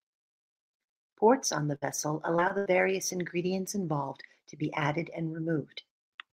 Ports on the vessel allow the various ingredients involved to be added and removed.